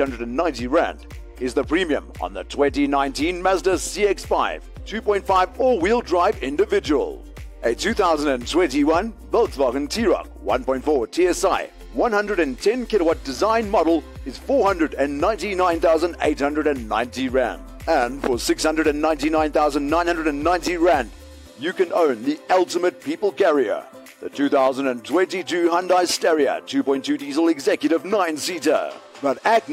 Rand is the premium on the 2019 Mazda CX-5 2.5 all-wheel drive individual. A 2021 Volkswagen T-Roc 1.4 TSI 110 kilowatt design model is 499,890 rand. And for 699,990 rand, you can own the ultimate people carrier, the 2022 Hyundai Staria 2.2 diesel executive 9-seater. But act